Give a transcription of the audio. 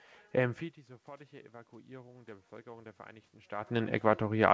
Er empfiehlt die sofortige Evakuierung der Bevölkerung der Vereinigten Staaten in äquatoriale